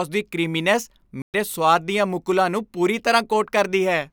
ਦੀ creaminess ਮੇਰੇ ਸੁਆਦ ਦੀਆਂ ਮੁਕੁਲਾਂ ਨੂੰ ਪੂਰੀ ਤਰ੍ਹਾਂ ਕੋਟ ਕਰਦੀ ਹੈ।